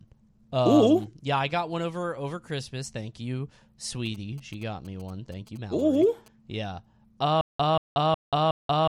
Um, Ooh. Yeah, I got one over over Christmas. Thank you, sweetie. She got me one. Thank you, Mallory. Ooh. Yeah. Um,